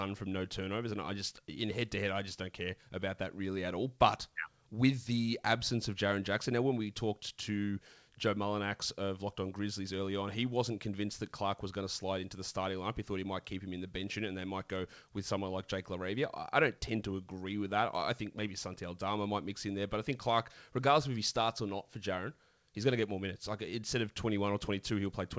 from no turnovers. And I just, in head to head, I just don't care about that really at all. But. Yeah with the absence of Jaren Jackson. Now, when we talked to Joe Mullinax of Locked On Grizzlies early on, he wasn't convinced that Clarke was going to slide into the starting lineup. He thought he might keep him in the bench unit and they might go with someone like Jake LaRavia. I don't tend to agree with that. I think maybe Santi Aldama might mix in there, but I think Clarke, regardless if he starts or not for Jaren, he's going to get more minutes. Like instead of 21 or 22, he'll play